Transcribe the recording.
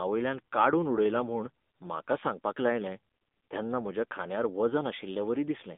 कामावयल्यान काडून उडयला म्हूण म्हाका सांगपाक लायलें तेन्ना म्हज्या खांद्यार वजन आशिल्लेवरी दिसलें.